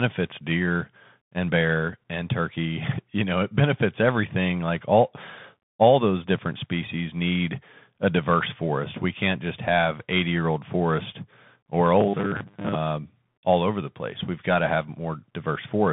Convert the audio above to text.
benefits deer and bear and turkey. You know, it benefits everything. Like all all those different species need a diverse forest. We can't just have 80 year old forest or older um, all over the place. We've got to have more diverse forests.